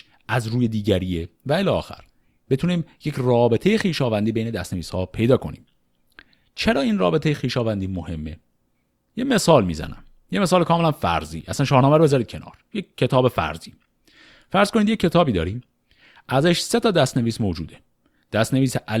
از روی دیگریه و الی آخر بتونیم یک رابطه خیشاوندی بین دستنویس ها پیدا کنیم چرا این رابطه خیشاوندی مهمه یه مثال میزنم یه مثال کاملا فرضی اصلا شاهنامه رو بذارید کنار یه کتاب فرضی فرض کنید یه کتابی داریم ازش سه تا دستنویس موجوده دستنویس